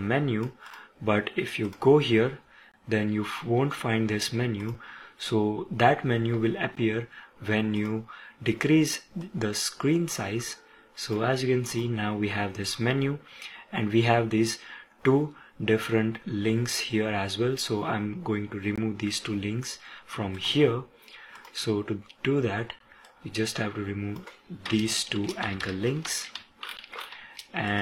menu but if you go here then you won't find this menu so that menu will appear when you decrease the screen size so as you can see now we have this menu and we have these two different links here as well so I'm going to remove these two links from here so to do that you just have to remove these two anchor links and